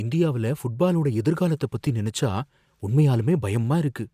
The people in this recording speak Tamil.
இந்தியாவில ஃபுட்பாலோட எதிர்காலத்த பத்தி நினைச்சா உண்மையாலுமே பயமா இருக்கு.